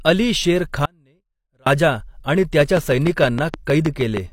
अली शेर राजा आणि त्याच्या सैनिकांना कैद केले.